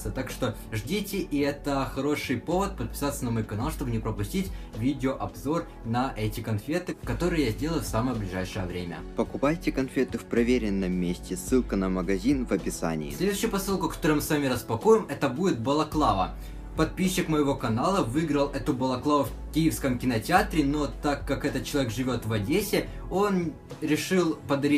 Так что ждите, и это хороший повод подписаться на мой канал, чтобы не пропустить видео обзор на эти конфеты, которые я сделаю в самое ближайшее время. Покупайте конфеты в проверенном месте, ссылка на магазин в описании. Следующую посылку, которую мы с вами распакуем, это будет балаклава подписчик моего канала выиграл эту балаклаву в киевском кинотеатре, но так как этот человек живет в Одессе, он решил подарить